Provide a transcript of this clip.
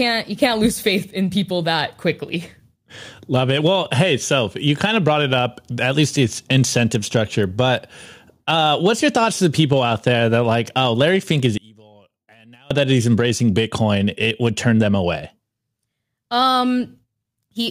can't you can't lose faith in people that quickly. Love it. Well, hey, self, you kind of brought it up, at least its incentive structure, but uh, what's your thoughts to the people out there that like, oh, Larry Fink is evil, and now that he's embracing Bitcoin, it would turn them away? Um, he